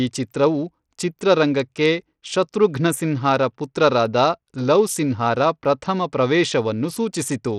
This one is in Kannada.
ಈ ಚಿತ್ರವು ಚಿತ್ರರಂಗಕ್ಕೆ ಶತ್ರುಘ್ನ ಸಿನ್ಹಾರ ಪುತ್ರರಾದ ಲವ್ ಸಿನ್ಹಾರ ಪ್ರಥಮ ಪ್ರವೇಶವನ್ನು ಸೂಚಿಸಿತು.